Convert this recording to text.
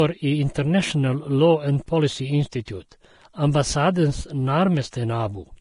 i "International law and policy institute", ambassadens nærmeste nabo.